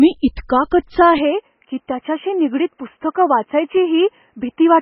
मी इतका कच्चा आहे की त्याच्याशी निगडीत पुस्तकं वाचायचीही भीती